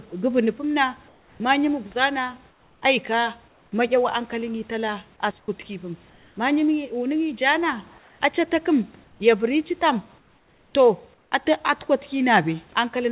ge bunu pum na, mayumak za na, aika maɗyawu ankalini tala, əskun ki pum, magumi wuninyi ja na aca ta kəm ya biri ci tam to atu aa atkwatki na bee, alkalin